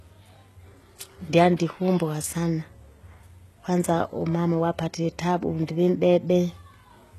ndyandikumbuka sana, kwanza umama wapatire itabu undirindebe,